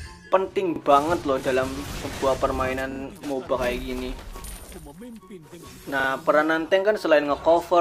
penting banget loh dalam sebuah permainan MOBA kayak gini Nah peranan tank kan selain nge-cover